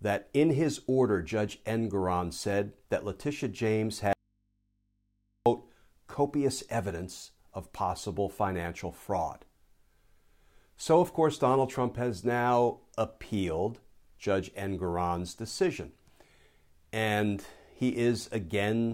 that in his order, Judge Engoron said that Letitia James had quote, copious evidence of possible financial fraud. So, of course, Donald Trump has now appealed Judge Engoron's decision. And he is again